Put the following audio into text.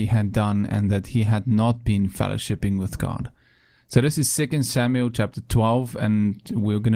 he had done and that he had not been fellowshipping with God. So this is 2 Samuel chapter 12, and we're going